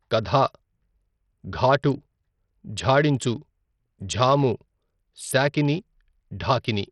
కధా, ఘాటు, ఝాడించు, ఝాము, శాకిని, ఢాకిని.